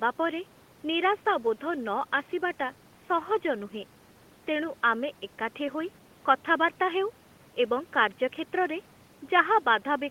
ହେବାପରେ ନିରାଶାବୋଧ ନ ଆସିବାଟା ସହଜ ନୁହେଁ, ତେଣୁ ଆମେ ଏକାଠି ହୋଇ କଥାବାର୍ତ୍ତା ହେଉ, ଏବଂ କାର୍ଯ୍ୟକ୍ଷେତ୍ରରେ ଯାହା ବାଧାବିଘ୍ନର